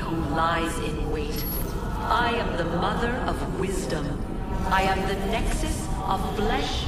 who lies in wait. I am the mother of wisdom. I am the nexus of flesh